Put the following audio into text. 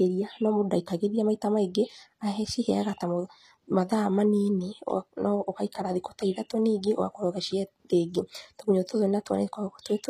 no mũndũ ndaikagĩria maita maingĩ, agĩciheaga ta mathaa manini o no ũgaikara thikũ ta ithatũ ningĩ ũgakorwo ũgĩcihe rĩngĩ, tũgunyũ tũtũ nĩtũgĩkoragwo twĩ